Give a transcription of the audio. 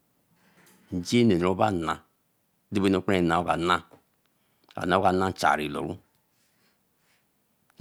aoo ka naa clari loru